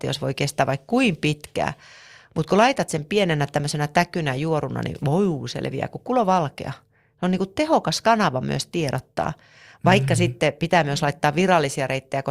voi kestää vaikka kuin pitkään – mutta kun laitat sen pienenä tämmöisenä täkynä juoruna, niin voi se leviää kuin valkea. Se on niin kuin tehokas kanava myös tiedottaa. Vaikka mm-hmm. sitten pitää myös laittaa virallisia reittejä,